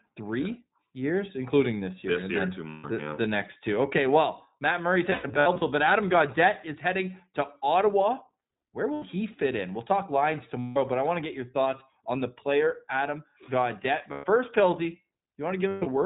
three yeah. years, including this year. This and year, two more. The, yeah. the next two. Okay, well, Matt Murray's heading to Belleville, but Adam Gaudette is heading to Ottawa. Where will he fit in? We'll talk lines tomorrow, but I want to get your thoughts on the player Adam Gaudette. first, Pilsy, you want to give us a word